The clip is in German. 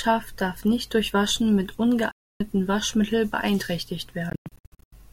Eigenschaft darf nicht durch Waschen mit ungeeigneten Waschmitteln beeinträchtigt werden.